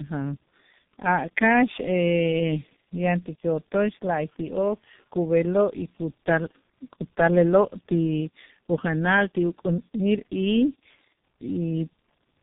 A' kax yan ti otoch la'ayti'oo' kub'eloo' y kutal kutaleloo' ti ujanal ti y- y